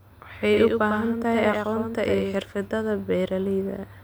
Waxay u baahan tahay aqoonta iyo xirfadaha beeralayda.